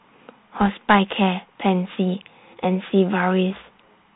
Hospicare Pansy and Sigvaris